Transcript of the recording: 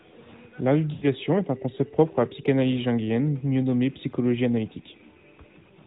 L’individuation est un concept propre à la psychanalyse jungienne, mieux nommée psychologie analytique.